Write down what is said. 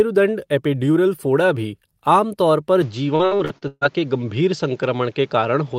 मेरुदंड epidural फोड़ा भी आमतौर पर जीवाणुरक्तता के गंभीर संक्रमण के कारण होता